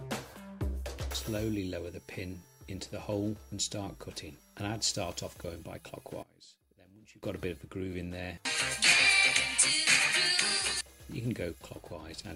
Slowly lower the pin into the hole and start cutting. And I'd start off going by clockwise. But then once you've got a bit of a groove in there, you can go clockwise,